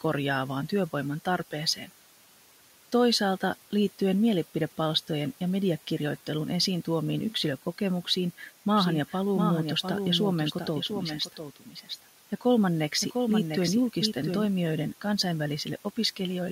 korjaavaan työvoiman tarpeeseen. Toisaalta liittyen mielipidepalstojen ja mediakirjoittelun esiin tuomiin yksilökokemuksiin maahan ja paluun muutosta ja Suomeen kotoutumisesta – ja kolmanneksi liittyen julkisten toimijoiden kansainvälisille opiskelijoille